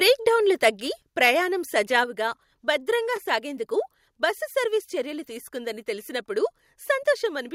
బ్రేక్డౌన్లు తగ్గి, ప్రయాణం సజావుగా, భద్రంగా సాగేందుకు బస్సు సర్వీస్ చర్యలు తీసుకుందని తెలిసినప్పుడు సంతోషమనిపించింది.